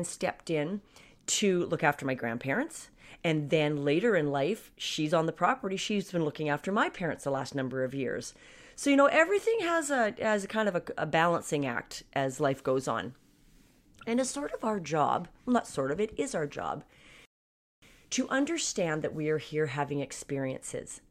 stepped in to look after my grandparents. And then later in life, she's on the property. She's been looking after my parents the last number of years. So, you know, everything has a, has a kind of a, a balancing act as life goes on. And it's sort of our job, well, not sort of, it is our job to understand that we are here having experiences.